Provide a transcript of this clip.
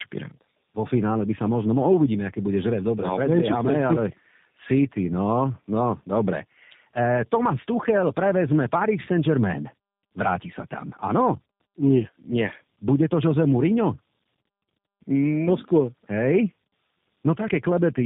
ašpirant. Vo finále by sa možno... Uvidíme, aký bude žreb, dobre, no, predviame, ale... City, no, no, dobre. E, Tomas Tuchel prevezme Paris Saint-Germain. Vráti sa tam. Áno? Nie. Nie. Bude to Jose Mourinho? Mm. To skôr. Hej? No také klebety